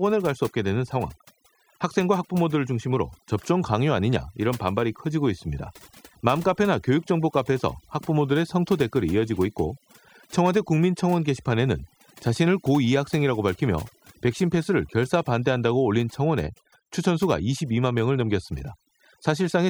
학원을 갈 수 없게 되는 상황. 학생과 학부모들을 중심으로 접종 강요 아니냐 이런 반발이 커지고 있습니다. 맘카페나 교육정보 카페에서 학부모들의 성토 댓글이 이어지고 있고 청와대 국민청원 게시판에는 자신을 고2 학생이라고 밝히며 백신 패스를 결사 반대한다고 올린 청원에 추천수가 22만 명을 넘겼습니다. 사실상의